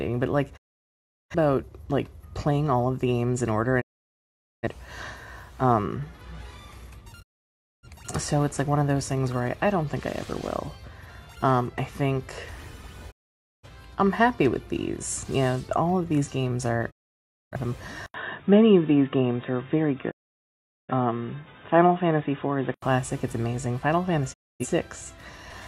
but like, about like playing all of the games in order and Um, so it's like one of those things where I, I don't think I ever will. Um, I think I'm happy with these. You know, all of these games are, them, many of these games are very good. Um, Final Fantasy IV is a classic, it's amazing. Final Fantasy VI,